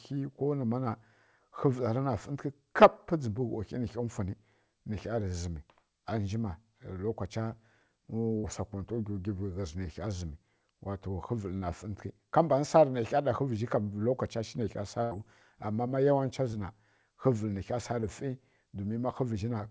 ko nama na khǝvǝlara na fǝntǝkghǝ kap dzǝmbǝ gho khi nikha mfwuni nǝ kha rǝ zǝmi anjima lokacha wa wsa kwantwa wguwguvi ghǝzǝ ne kha zǝmi wato khe vǝli na fǝntǝghi ka mban sarǝ nekha ɗa khǝ vǝzhi kam amma ma yawancha zǝna khǝvǝli nikha ˈfi don ma khǝvǝzhi na